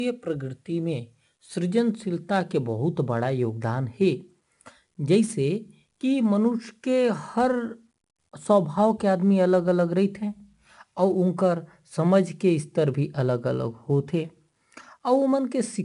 प्रवृति में सृजनशीलता के योगदान। मानव विकास के खातिर रचनात्मकता बहुत जरूरी हावय। ये कोनो समस्या के नवा तरीका ले समाधान करे के क्षमता हावय।